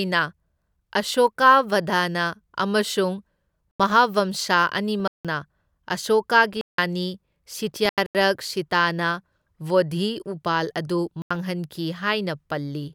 ꯑꯣꯏꯅ, ꯑꯁꯣꯀꯥꯕꯗꯅ ꯑꯃꯁꯨꯡ ꯃꯍꯥꯚꯝꯁꯥ ꯑꯅꯤꯃꯛꯅ ꯑꯁꯣꯀꯥꯒꯤ ꯔꯥꯅꯤ ꯇꯤꯁ꯭ꯌꯔꯛꯁꯤꯇꯥꯅ ꯕꯣꯙꯤ ꯎꯄꯥꯜ ꯑꯗꯨ ꯃꯥꯡꯍꯟꯈꯤ ꯍꯥꯏꯅ ꯄꯜꯂꯤ।